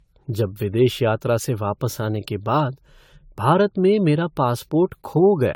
जब विदेश यात्रा से वापस आने के बाद भारत में मेरा पासपोर्ट खो गया।